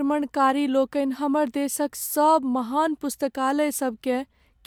आक्रमणकारी लोकनि हमर देशक सभ महान पुस्तकालय सब केँ